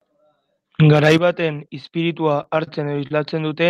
Garai baten izpiritua hartzen edo islatzen duten